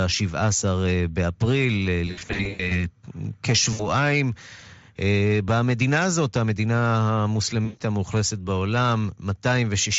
אה, באפריל, אה, לפני אה, כשבועיים. אה, במדינה הזאת, המדינה המוסלמית המאוכלסת בעולם, 260